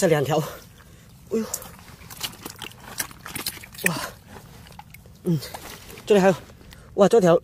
这两条，哎呦，哇，嗯，这里还有。哇，这条